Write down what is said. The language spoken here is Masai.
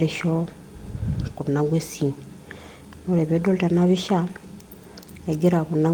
kearisho kuna ngwesin . ore pidol tena pisha egira kuna